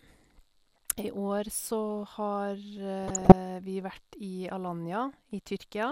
I år så har vi vært i Alanya i Tyrkia.